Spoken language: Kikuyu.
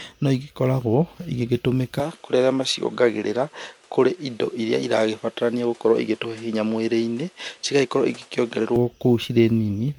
no igĩkoragwo igĩtũmĩka kũrĩ arĩa maciongagĩrĩra kũrĩ indo irĩa iragĩbatarania gũkorwo igĩtũhe hinya mwĩri-inĩ cigagĩkorwo igĩkĩongererwo kũu cirĩ nini,